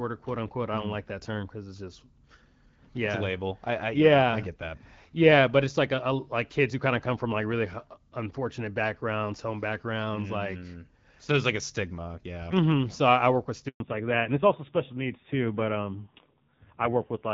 quote unquote. I don't mm-hmm. like that term because it's just yeah. It's a label. I, I yeah, yeah, I get that. Yeah, but it's like a, a like kids who kind of come from like really h- unfortunate backgrounds, home backgrounds, mm. like. So there's like a stigma, yeah. Mm-hmm. So I, work with students like that, and it's also special needs too. But um, I work with